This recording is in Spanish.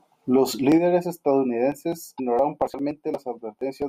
Los líderes estadounidenses ignoraron parcialmente las advertencias